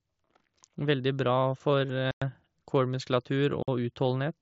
Veldig bra for core-muskulatur og utholdenhet.